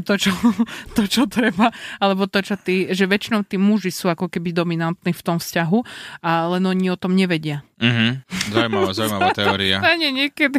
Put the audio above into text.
to čo, to, čo treba, alebo to, čo ty, že väčšinou tí muži sú ako keby dominantní v tom vzťahu, ale no oni o tom nevedia Mm-hmm. Zaujímavá, zaujímavá teória. Stane niekedy.